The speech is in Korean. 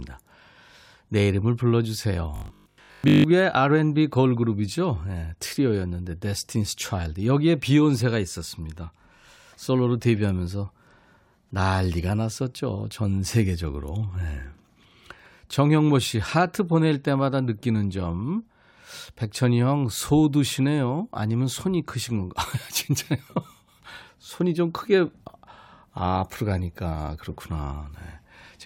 내 이름을 불러주세요. 미국의 R&B 걸그룹이죠. 네, 트리오였는데 Destiny's Child. 여기에 비욘세가 있었습니다. 솔로로 데뷔하면서 난리가 났었죠. 전 세계적으로. 네. 정형모 씨 하트 보낼 때마다 느끼는 점. 백천이 형 소두시네요. 아니면 손이 크신 건가? 진짜요? 손이 좀 크게 아, 앞으로 가니까 그렇구나. 네.